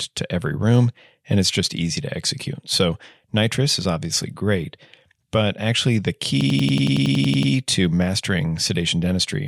to every room, and it's just easy to execute. So, nitrous is obviously great, but actually, the key to mastering sedation dentistry